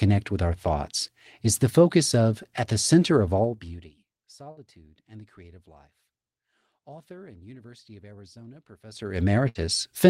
connect with our thoughts is the focus of At the Center of All Beauty Solitude and the Creative Life Author and University of Arizona professor emeritus